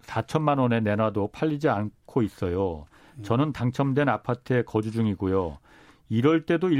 4천만 원에 내놔도 팔리지 않고 있어요. 예. 저는 당첨된 아파트에 거주 중이고요. 이럴 때도